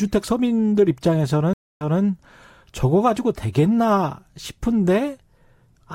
무주택 서민들 입장에서는 저거 가지고 되겠나 싶은데